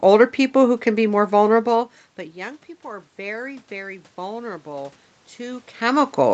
older people who can be more vulnerable. But young people are very, very vulnerable to chemicals